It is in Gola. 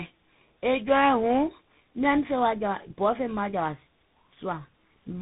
e jɔɔɛ̀ huuŋ, e bɔ fèim wa jàwà sùà, mìŋ